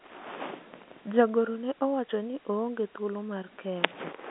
jagoro ne owacho ni oonge thuolo mar ketho